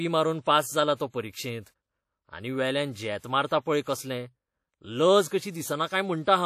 मारून पास जाला तो परिक्षेंत. आनी वेल्यान झेत मारता पळय कसले. लज कशी दिसना काय म्हणटा